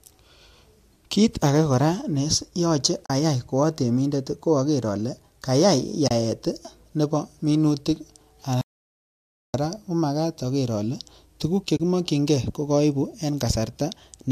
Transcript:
Kit age kora ne yoche ayai koatemindet koyoche agere ale kayai yaet nebo minutik kora magat oger ole tuguk che kimokinge kogoibu en kasarta